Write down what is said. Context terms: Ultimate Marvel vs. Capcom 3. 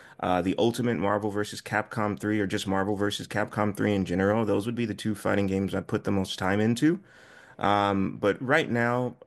uh, the Ultimate Marvel vs. Capcom 3, or just Marvel vs. Capcom 3 in general, those would be the two fighting games I put the most time into. Um, but right now,